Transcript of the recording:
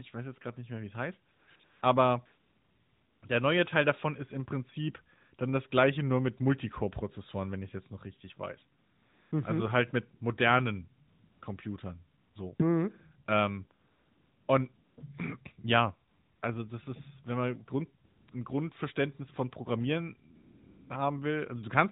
ich weiß jetzt gerade nicht mehr, wie es heißt, aber der neue Teil davon ist im Prinzip dann das gleiche, nur mit Multicore-Prozessoren, wenn ich es jetzt noch richtig weiß. Mhm. Also halt mit modernen Computern. So. Mhm. Ähm, und ja, also das ist, wenn man Grund, ein Grundverständnis von Programmieren haben will. Also du kannst